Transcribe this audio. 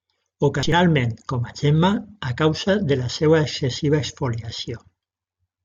Ocasionalment, com a gemma, a causa de la seva excessiva exfoliació.